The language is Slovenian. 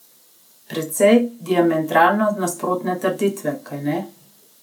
Precej diametralno nasprotne trditve, kajne?